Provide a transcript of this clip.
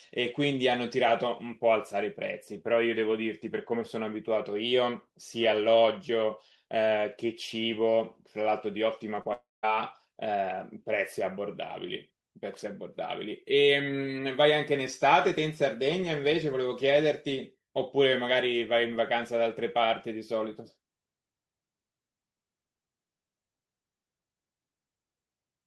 e quindi hanno tirato un po' a alzare i prezzi. Però io devo dirti, per come sono abituato io, sia alloggio eh, che cibo, fra l'altro di ottima qualità eh, prezzi abbordabili, prezzi abbordabili. E mh, vai anche in estate, te in Sardegna invece, volevo chiederti, oppure magari vai in vacanza da altre parti di solito.